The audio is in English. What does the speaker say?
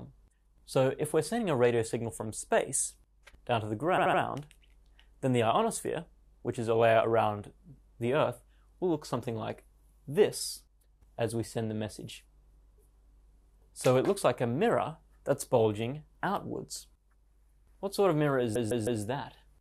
So if we're sending a radio signal from space, down to the ground, then the ionosphere, which is a layer around the Earth, will look something like this as we send the message. So it looks like a mirror that's bulging outwards. What sort of mirror is that?